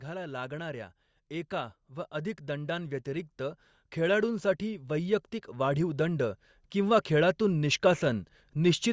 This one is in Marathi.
संघाला लागणाऱ्या एका व अधिक दंडांव्यतिरिक्त, खेळाडूंसाठी वैयक्तिक वाढीव दंड किंवा खेळातून निष्कासन निश्चित